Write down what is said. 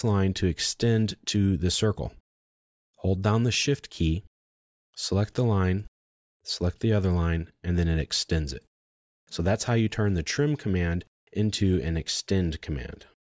line to extend to the circle. Hold down the shift key, select the line, select the other line, and then it extends it. So that's how you turn the trim command into an extend command.